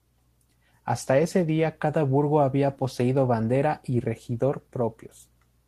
Hasta ese día cada burgo había poseído bandera y regidor propios.